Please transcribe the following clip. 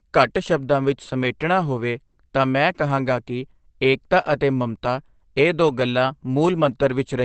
ਘੱਟ ਸ਼ਬਦਾਂ ਵਿੱਚ ਸਮੇਟਣਾ ਹੋਵੇ ਤਾਂ ਮੈਂ ਕਹਾਂਗਾ ਕਿ ਏਕਤਾ ਅਤੇ ਮਮਤਾ, ਇਹ ਦੋ ਗੱਲਾਂ ਮੂਲ ਮੰਤਰ ਵਿੱਚ